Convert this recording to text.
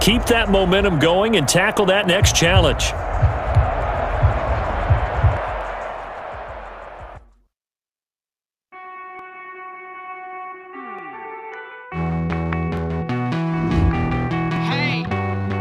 Keep that momentum going and tackle that next challenge.